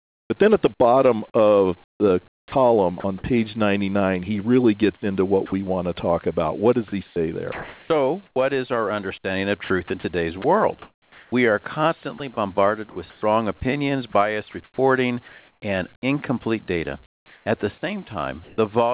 But then at the bottom of the column on page 99, he really gets into what we want to talk about. What does he say there? So, what is our understanding of truth in today's world? We are constantly bombarded with strong opinions, biased reporting, and incomplete data. At the same time, the